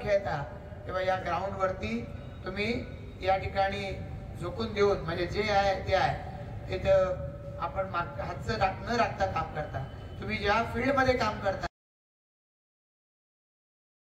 खेळता तेव्हा या ग्राउंडवरती तुम्ही या ठिकाणी झोकून देऊन म्हणजे जे आहे ते आहे तिथं आपण माग हातचं राख न राखता काम करता तुम्ही ज्या फील्डमध्ये काम करता